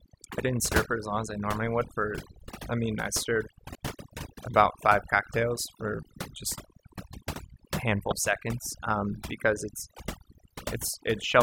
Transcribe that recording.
I didn't stir for as long as I normally would. For, I mean, I stirred about five cocktails for just a handful of seconds um, because it's it's it's shelf